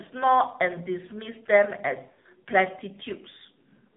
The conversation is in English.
snort and dismiss them as platitudes